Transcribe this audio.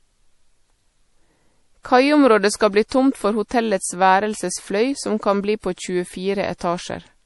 Kaiområdet skal bli tomt for hotellets værelsesfløy, som kan bli på 24 etasjer.